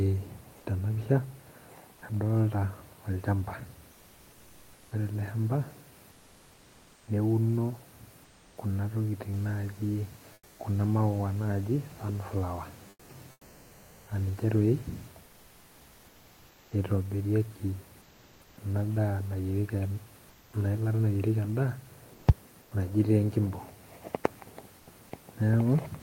tenapisha adolta olchamba ore eleshamba neuno kuna maua naji sunflower ninche itobirieki enailata nayieriki endaa naji enkimbo neaku